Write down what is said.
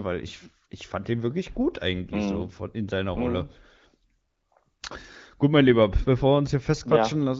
Weil ich, ich fand den wirklich gut eigentlich, mhm. so von, in seiner mhm. Rolle. Mhm. Gut, mein Lieber, bevor wir uns hier festquatschen, ja. lass